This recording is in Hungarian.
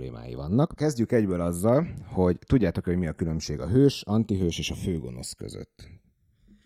problémái vannak. Kezdjük egyből azzal, hogy tudjátok, hogy mi a különbség a hős, antihős és a főgonosz között.